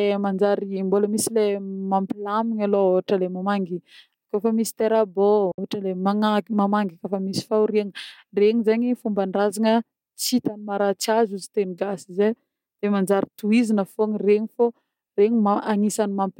manjary mbola misy le mampilamigna alôha ohatra le mamangy koa fa misy tera-bô, ohatra le mamangy rehefa misy fahoriagna regny zany fômban-drazagna tsy hita ny maharatsy azy ozy teny gasy ze de manjary tohizagna fô regny fô regny a-agnisany